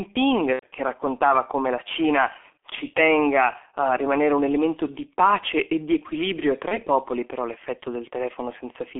Jinping che raccontava come la Cina ci tenga a rimanere un elemento di pace e di equilibrio tra popoli, però l'effetto del telefono senza